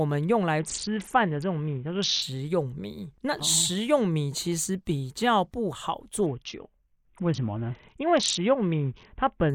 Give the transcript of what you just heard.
们用来吃饭的这种米叫做食用米，那食用米其实比较不好做酒。为什么呢？因为食用米它本